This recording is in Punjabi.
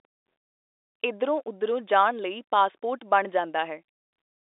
ਇਧਰੋਂ ਉਧਰੋਂ ਜਾਣ ਲਈ ਪਾਸਪੋਰਟ ਬਣ ਜਾਂਦਾ ਹੈ.